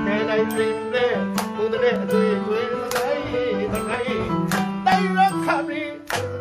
တဲတိုင်းစီနဲ့ဘုဒ္ဓနဲ့အတွေ့အကြုံတိုင်းတိုင်းတိုင်းရခါပြီ